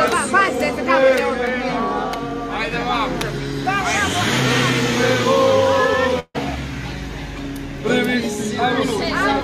Ajde vam